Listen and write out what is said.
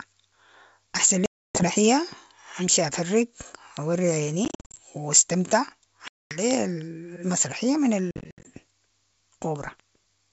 احسن لي المسرحية، امشي افرق اوري عيني و أستمتع لي المسرحية من الأوبرا.